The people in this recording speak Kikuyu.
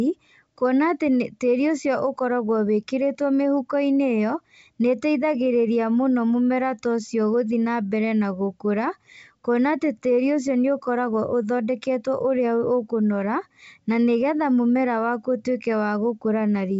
kũona atĩ tĩti ucio ũkoragwo wĩkĩrĩtwo mĩhũko-inĩ iyo nĩteithagĩrĩria mũno mũmera ta ũcio gũthiĩ na mbere na gũkũra, kũona atĩ tĩri ũcio nĩũkoragwo ũthondeketwo ũrĩa ũkũnora na nĩgetha mũmera waku ũtuĩke wagũkũra na